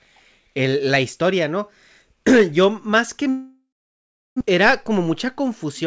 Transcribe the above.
la historia, ¿no? yo más que era como mucha confusión,